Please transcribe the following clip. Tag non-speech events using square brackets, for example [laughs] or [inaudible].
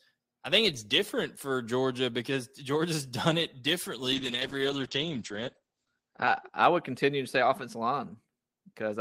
I think it's different for Georgia because Georgia's [laughs] done it differently than every other team, Trent. I, I would continue to say offense line because